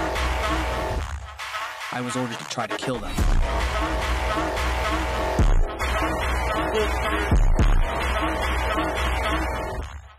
I was ordered to try to kill them.